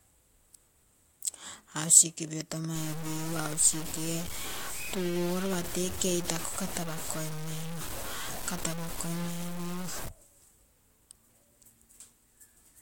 hausick piotomai pigu, hausick kige tuu ogo lopa tee keitako kata pakoii maipigu